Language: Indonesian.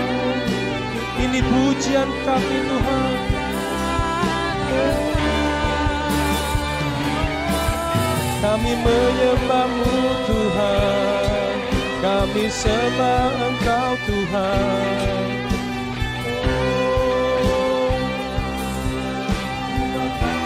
Ini pujian kami Tuhan. Kami menyembahmu Tuhan. kami sembah Engkau Tuhan